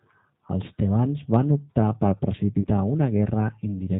els tebans van optar per precipitar una guerra